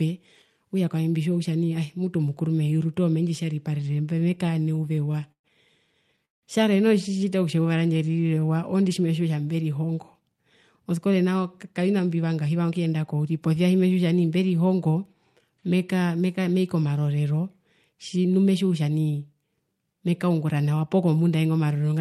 mbimuna kutja mutu mukuru meyuru mendjitjariparere mekara neyuva ewa. tjarwe noho tjitjita kutja eyuva randje ririre ewa orondu tjimetjiwa kutja mberihongo moskole nao kavina mbimbivanga hivanga okuyendako uriri posia tjimetjiwakutja nai mberihongo mekaa mei komarorero nu mekaungura nawa poo kombunda yainga omarorero nga